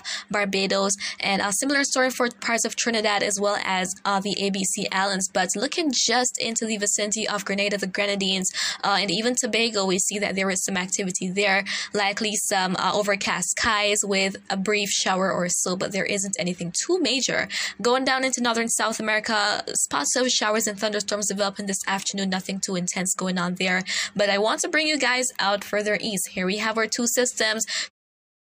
Barbados and a similar story for parts of Trinidad as well as uh, the ABC Islands. But looking just into the vicinity of Grenada, the Grenadines, uh, and even Tobago, we see that there is some activity there, likely some uh, overcast skies with a brief shower or so, but there isn't anything too major. Going down into northern South America, spots of showers and thunderstorms developing this afternoon, nothing too intense going on there. But I want to bring you guys out further east. Here we have our two systems, Tropical